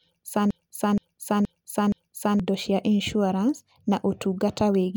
Sanlam indo cia insurance na ũtungata wĩgiĩ